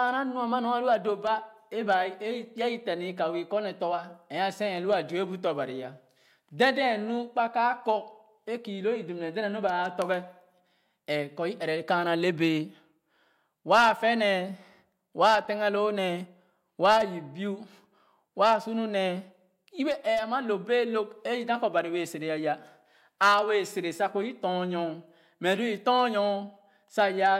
kaana nu ama nyor a lu a doba eba ye pya i te nee i ka wɛɛ kɔ ne tɔ̃ ɛen seh lua zu-ue bu tɔ̃ Bari dèdèn nu kpa kaɛ kɔ é kii lo i dum ne dèdèn nu ba ãã torge ɛɛ kɔ ɛrɛ kaana le bɛɛ waa fɛ nee waa ténga lo nee waa yip biu waa su nu nee yebe ee ama lõp bɛɛ sere sa kɔ i Bari bɛɛ sere aya a wee sete sa kɔ i tɔrnɔr mɛ lo i tɔr nɔr sa ya